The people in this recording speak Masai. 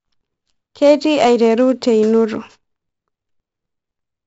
Ketii aiteru teinoto.